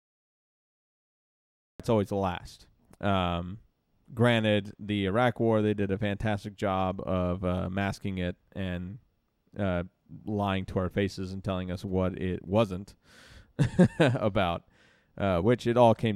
it's always the last. Um, granted, the Iraq War, they did a fantastic job of uh, masking it and uh, lying to our faces and telling us what it wasn't about, uh, which it all came